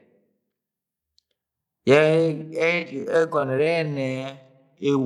yẹ egọnọ ẹrẹ